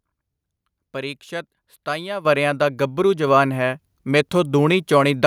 ਪਰੀਕਸ਼ਤ ਸਤਾਈਆਂ ਵਰ੍ਹਿਆਂ ਦਾ ਗੱਭਰੂ ਜਵਾਨ ਹੈ, ਮੈਥੋਂ ਦੂਣੀ-ਚੌਣੀ